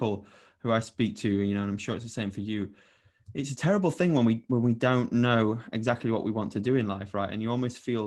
people who I speak to, you know, and I'm sure it's the same for you. It's a terrible thing when we when we don't know exactly what we want to do in life, right? And you almost feel